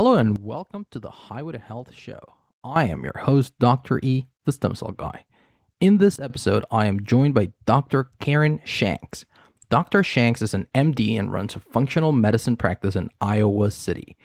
Hello and welcome to the Highway to Health show. I am your host, Dr. E, the stem cell guy. In this episode, I am joined by Dr. Karen Shanks. Dr. Shanks is an MD and runs a functional medicine practice in Iowa City.